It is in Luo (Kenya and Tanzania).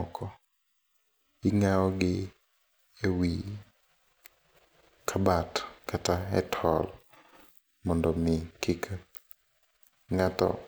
moko, ing'awo gi e wii kabat kata e tol mondo omii kik ng'ato